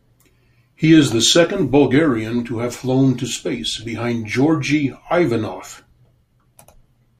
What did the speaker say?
He is the second Bulgarian to have flown to space, behind Georgi Ivanov.